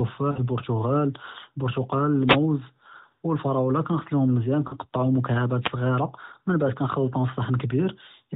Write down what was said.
תפאח, ברתקאל, מוז ופראולה, כנע'סלהום מזיאן ונקטעהום מקעבּאת צע'ירה, מןבעד כנח'לטהום פי צחן כביר,